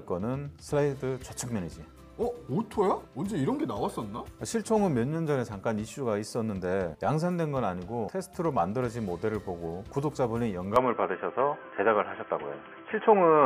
거는 슬라이드 좌측면이지 어? 오토야? 언제 이런 게 나왔었나? 실총은 몇 년 전에 잠깐 이슈가 있었는데 양산된 건 아니고 테스트로 만들어진 모델을 보고 구독자분이 영감을 받으셔서 제작을 하셨다고 해요 실총은